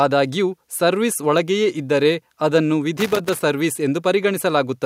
ಆದಾಗ್ಯೂ, ಸರ್ವೀಸ್ ಒಳಗೆಯೇ ಇದ್ದರೆ ಅದನ್ನು ವಿಧಿಬದ್ಧ ಸರ್ವೀಸ್ ಎಂದು ಪರಿಗಣಿಸಲಾಗುತ್ತದೆ.